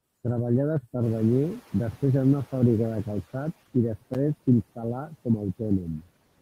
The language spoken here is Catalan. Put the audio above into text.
Treballà d'espardenyer, després en una fàbrica de calçat i després s'instal·la com a autònom.